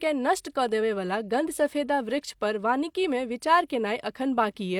नष्ट कऽ देबय वला गन्धसफेदा वृक्ष पर वानिकीमे विचार कयनाय एखन बाँकी